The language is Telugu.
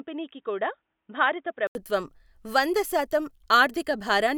పంపిణీకి కూాడా భారత ప్రభుత్వం వందశాతం ఆర్థిక భారాన్ని